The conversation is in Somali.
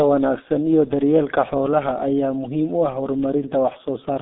wanaagsan iyo daryeelka xoolaha ayaa muhiim u ah horumarinta wax soo saarka.